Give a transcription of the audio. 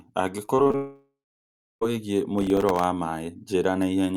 angĩkorwo wĩgiĩ mũiyũro wa maĩ-rĩ, njĩĩra na ihenya